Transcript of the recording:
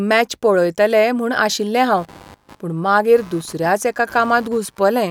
Match पळयतलें म्हूण आशिल्लें हांव पूण मागीर दुसऱ्याच एका कामांत घुस्पलें.